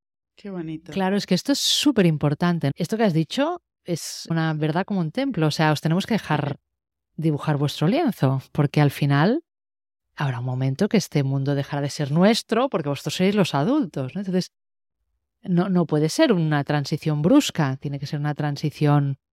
Qué bonito. Claro, es que esto es súper importante. Esto que has dicho es una verdad como un templo. O sea, os tenemos que dejar dibujar vuestro lienzo, porque al final habrá un momento que este mundo dejará de ser nuestro porque vosotros sois los adultos. ¿no? Entonces, no, no puede ser una transición brusca, tiene que ser una transición,